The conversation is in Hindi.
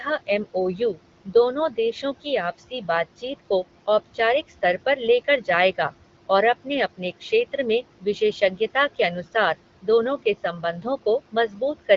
यह एम ओ यू दोनों देशों की आपसी बातचीत को औपचारिक स्तर पर लेकर जाएगा और अपने अपने क्षेत्र में विशेषज्ञता के अनुसार दोनों के संबंधों को मज़बूत